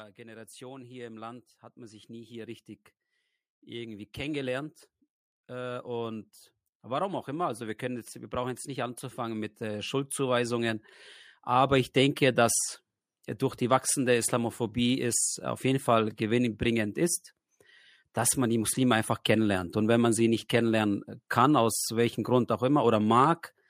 Generationen hier im Land hat man sich nie hier richtig irgendwie kennengelernt. Äh, und warum auch immer, also wir können jetzt, wir brauchen jetzt nicht anzufangen mit äh, Schuldzuweisungen, aber ich denke, dass durch die wachsende Islamophobie ist, auf jeden Fall gewinnbringend ist, dass man die Muslime einfach kennenlernt. Und wenn man sie nicht kennenlernen kann, aus welchem Grund auch immer oder mag,